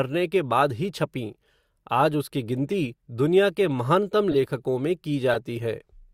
मरने के बाद ही छपीं, आज उसकी गिनती, दुनिया के महानतम लेखकों में की जाती है